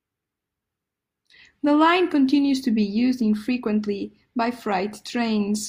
The line continues to be used, infrequently, by freight trains.